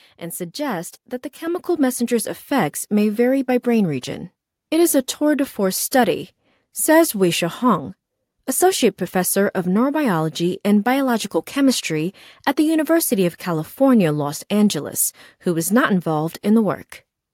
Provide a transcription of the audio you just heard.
and suggest that the chemical messenger's effects may vary by brain region. It is a tour de force study, says Weizhe Hong, Associate Professor of Neurobiology and Biological Chemistry at the University of California, Los Angeles, who was not involved in the work.